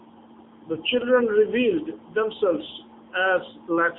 The children revealed themselves as